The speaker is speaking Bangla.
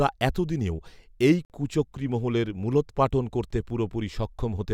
এতদিনেও এই কুচক্রী মহলের মূলৎপাটন করতে পুরোপুরি সক্ষম হতে